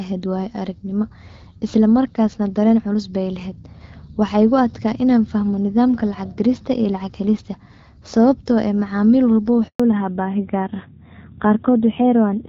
ehet waayo aragniimo islaa markas na daren culus bey lehet waxa igu atkaa inan fahamo nidaamka lacag lacag diristaa iyo lacag helista sawabto eeh macamiil wlbo wuxu laha baahi gaar ah qarkod waxey rawan